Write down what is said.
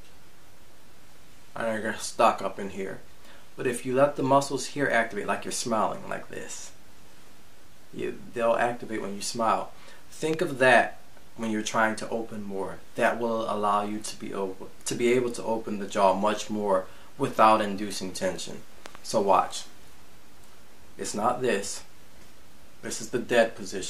and you're going to stock up in here. But if you let the muscles here activate, like you're smiling like this, you, they'll activate when you smile. Think of that when you're trying to open more. That will allow you to be, open, to be able to open the jaw much more without inducing tension. So watch. It's not this. This is the dead position